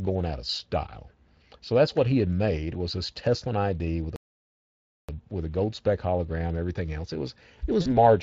going out of style. So that's what he had made was this Teslin ID with a with a gold spec hologram, everything else. It was it was marginal